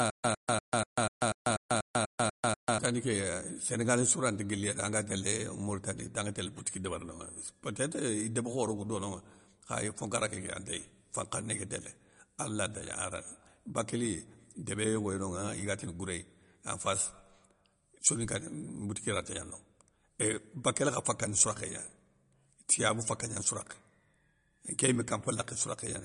Wala mourtanie ké sénégalé sou ranta guili yéré anga télé mourtanie tanŋa télé boutik débéri nonŋa éss peu tétre i déb khoro kou dononŋa, kha i fonkara kéké antéy, fankhané ké télé, alanté gnana arana, bakéli débé yogoya nonŋa igatini gouréy, en face soninka mboutiki ranta gna na nonŋa é bakél kha fakani sourakhé gna, tiyabou faka gnani sourakhé, nké yimé kan mpa lakhé sourakhé gnanéy,